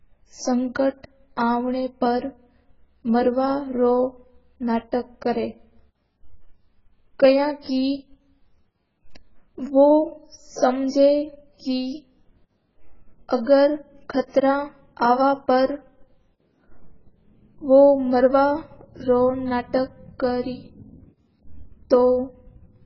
संकेत आव ना पर मारवा रो नाटक करा हा। वो एन वास्ता मारवा रो नाटक करा क्यी के वो मारवा रो नाटक राय तो